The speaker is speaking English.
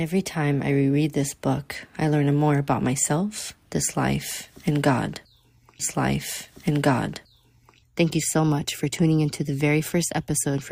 every time I reread this book, I learn more about myself, this life, and God. Thank you so much for tuning into the very first episode for